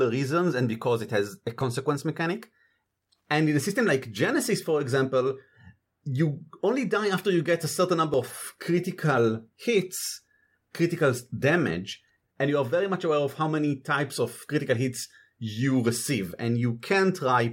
reasons and because it has a consequence mechanic. And in a system like Genesys, for example, you only die after you get a certain number of critical hits, critical damage, and you are very much aware of how many types of critical hits you receive. And you can try